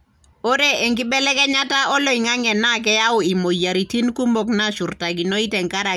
ore enkibelekenyata oloingange na keyau imoyiaritin kumok nashurtakinoi tenkaraki